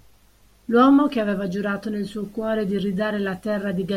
L'uomo, che aveva giurato nel suo cuore di ridare la Terra di